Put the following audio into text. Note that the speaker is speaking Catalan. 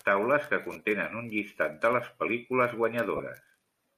taules que contenen un llistat de les pel·lícules guanyadores.